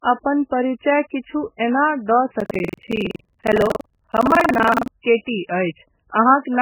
अपन परिचय किछु एना दऽ सकैत छी, 'हैलो, हमर नाम केटी अछि, अहाँक